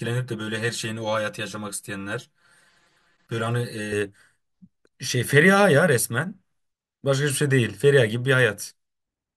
etkilenip de böyle her şeyini o hayatı yaşamak isteyenler. Böyle hani e, şey Feriha ya resmen. Başka hiçbir şey değil. Feriha gibi bir hayat.